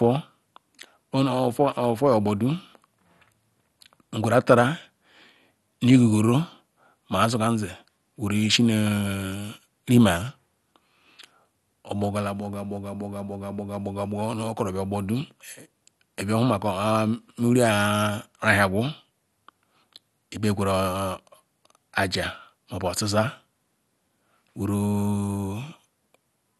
offor owere offor joh ogbordu ngwere atara ni igigoro mah azu kam zim ngwere nyishi nu rima ogboruyala gborga ibia huma kor mini wuri-a nyagu ibia gwere ajah mahbu oziza gweru